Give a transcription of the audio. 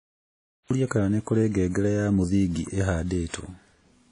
Thuthuria kana nĩ kũrĩ ngengere ya mũthingi ĩhandĩtwo